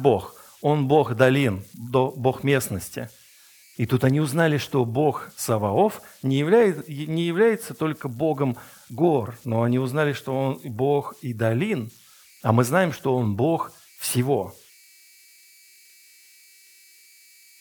Бог, Он Бог долин, Бог местности. И тут они узнали, что Бог Саваоф не, являет, не является только Богом гор, но они узнали, что Он Бог и долин, а мы знаем, что Он Бог всего.